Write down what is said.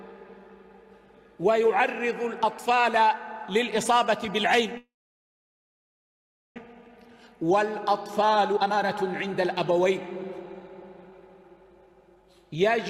ويعرض الاطفال للاصابه بالعين والاطفال امانه عند الابوين يجب